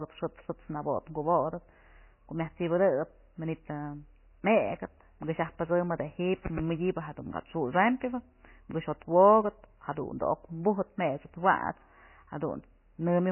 xët' xët's nabot kubotëp ko'o myaj t'sibëdëp manytë ja'a ëkët këx yajpësëmëp je'e ji'ibyë mëdyëbë jedun ka'a t'susambyëbë këx jo'ot wokëp jadun da'ok bujëp jet'sëp wat's jadunt's në